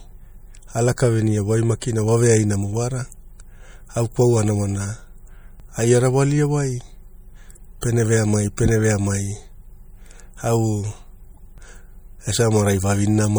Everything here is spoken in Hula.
alaka venia wai veveainamo wara, au kwaua namana ai arawaliwai, pene veamai, pene veamai au esamarai vavine ama